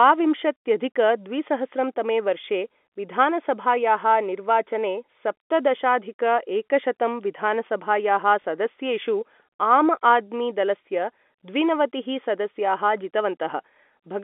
द्वाविंशत्यधिक द्विसहस्रं तमे वर्षे विधानसभायाः निर्वाचने सप्तदशाधिक एकशतं विधानसभायाः सदस्येषु, आम आदमी दलस्य द्विनवतिः सदस्याः जितवन्तः,